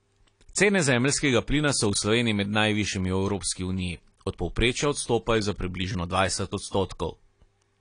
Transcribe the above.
Cene zemeljskega plina so v Sloveniji med najvišjimi v Evropski uniji, od povprečja odstopajo za približno dvajset odstotkov.